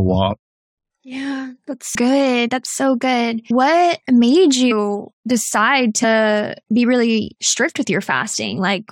walk yeah, that's good. That's so good. What made you decide to be really strict with your fasting? Like,